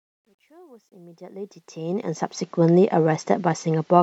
the trio was immediately detained and subsequently arrested by Singapore